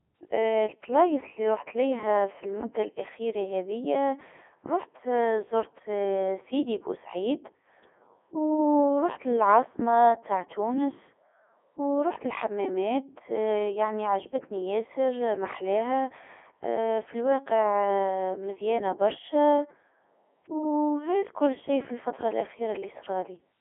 البلايس إللي رحت لها في المده الاخيره هذيه :روحت زورت سيدي بوسعيد ورحت العاصمه تع تونس ،ورحت الحمامات يعني عجبتني ياسر ماحلاها في الواقع مزيانه برشا وهيد كل شاي في الفتره الاخيره إللي سرالي.